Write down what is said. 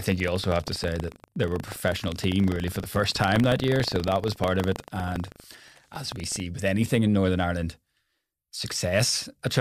think you also have to say that they were a professional team really for the first time that year. So that was part of it. And as we see with anything in Northern Ireland, success